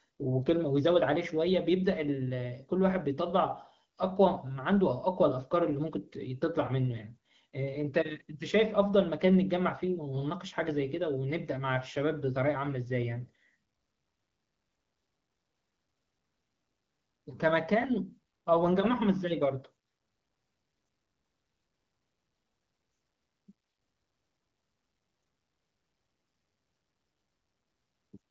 وكلمة ويزود عليه شوية بيبدأ ال... كل واحد بيطلع أقوى ما عنده أو أقوى الأفكار اللي ممكن ت- تطلع منه يعني آه، انت انت شايف افضل مكان نتجمع فيه ونناقش حاجه زي كده ونبدا مع الشباب بطريقه عامله ازاي يعني كمكان او نجمعهم ازاي برضه